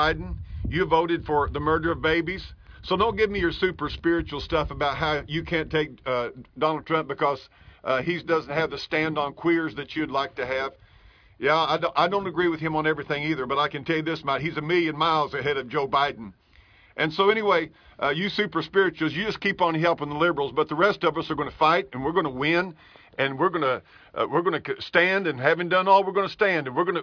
Biden. You voted for the murder of babies. So don't give me your super spiritual stuff about how you can't take uh, Donald Trump because uh, he doesn't have the stand on queers that you'd like to have. Yeah, I don't, I don't agree with him on everything either, but I can tell you this, Mike, he's a million miles ahead of Joe Biden. And so, anyway, uh, you super spirituals, you just keep on helping the liberals, but the rest of us are going to fight and we're going to win and we're going to uh, we're going to stand and having done all we're going to stand and we're going to